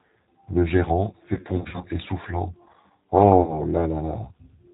Le Gérant, s’épongeant et soufflant. — Oh ! là là là !